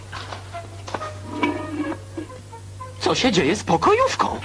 Co się dzieje z pokojówką?